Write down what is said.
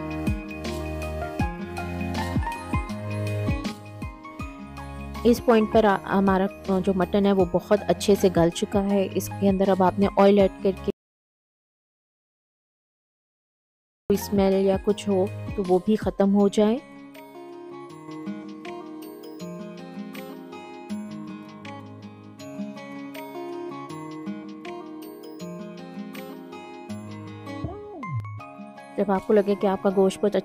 इस पॉइंट पर हमारा जो मटन है वो बहुत अच्छे से गल चुका है इसके अंदर अब आपने ऑयल ऐड करके कोई स्मेल या कुछ हो तो वो भी ख़त्म हो जाए जब आपको लगे कि आपका गोश्त बहुत